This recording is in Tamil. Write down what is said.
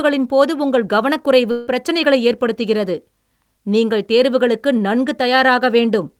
போது உங்களின் கவனக்குறைவு பிரச்சனைகளை ஏற்படுத்துகிறது, நீங்கள் தேர்வுகளுக்கு நன்கு தயாராக வேண்டும்.